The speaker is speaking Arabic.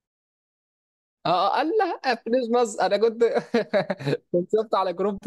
اه قال لا فلوس مصر انا كنت كنت شفت على جروب